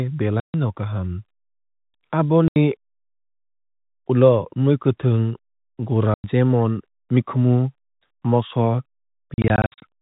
belai no kaham. Aboni ulo mwkhwuitwng gura jemon mikhumu moso piyaj